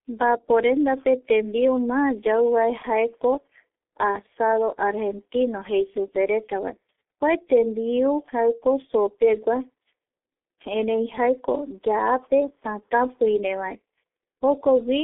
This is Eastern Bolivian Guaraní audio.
Mbaaporendape tembiu má yauva jaeko asado argentino jei supereta vae kua tembiu jaeko sopegua, erei jaeko yaape tätäpïivae jokogui